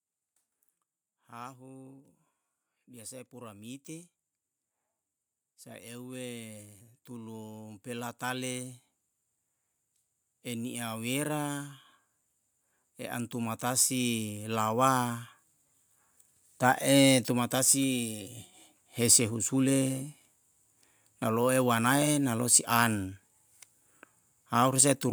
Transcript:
Hahu biasae pura mite sae euwe tunu pela tale eni a wera e an tumata si lawa ta'e tumata si hese husule nalo e uanae nalo si an. hau risa e turu